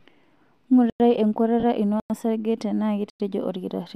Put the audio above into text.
Ngurai enkuatata ino osarge tenaa ketejo olkitari.